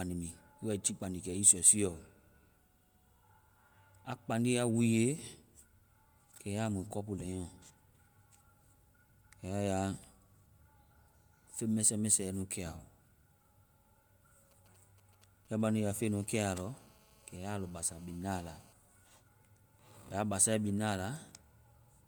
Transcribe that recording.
kpaŋdi mi, i waa i jii kpaŋdi kɛ i suɛsuɛɔ. Aa kpaŋdie, aa wiie, kɛ ya mui cɔpu leŋɔ. Kɛ ya ya feŋ mɛsɛmɛsɛ nu kɛ aɔ. Ya bande ya feŋ nu kɛa a lɔ, kɛ ya lɔ basa binda la. Ya basae binda la,